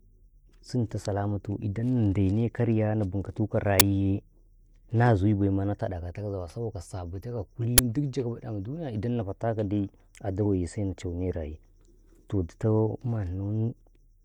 sintoh salamatu idan na ndeneka riya na bumkwatuka rayiye nazui baima nana taɗa ka zawa saboka sabitadai sena cewne rayi toh ditoh ummanaw